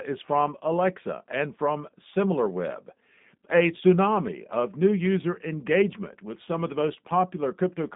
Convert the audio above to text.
is from Alexa and from SimilarWeb a tsunami of new user engagement with some of the most popular cryptocurrency